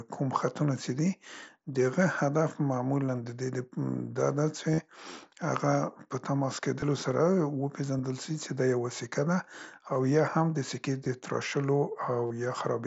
کوم خطونه څې دي د هغه هدف معمولاً د دې پ د دا ده څې هغه په تماس کیدلو سره وپیژندل سي څې دا یوه سکه ده او یا هم د سکې د تراشلو او یا خربیدلو